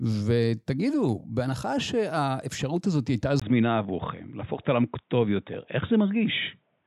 ותגידו, בהנחה שהאפשרות הזאת הייתה זמינה עבורכם, להפוך את העולם טוב יותר, איך זה מרגיש?